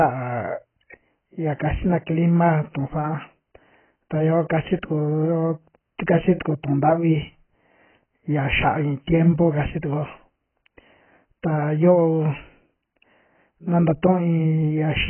xiaa ya kachina clima tu'un sa'a, ta yoo kachi tuku'yo, kachi tuku tu'un ntavi ya xa'a ii tiempo kachi tukuo, ta yo'o na ntatui ya